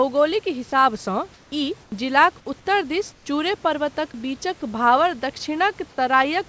भौगोलिक हिसाबसँ ई जिलाक उत्तरदिस चुरे पर्वतक बीचक भावर दक्षिणक तराइक